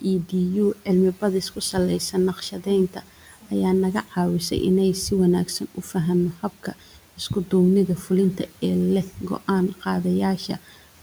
EIDU cilmi-baadhis ku salaysan nashqadeynta ayaa naga caawisay inaan si wanagsan u fahanno habka 'isku-duubnida fulinta' ee leh go'aan-qaadayaasha